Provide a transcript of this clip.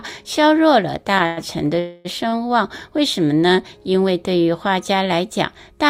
削弱了大臣的声望，为什么呢？因为对于画家来讲，大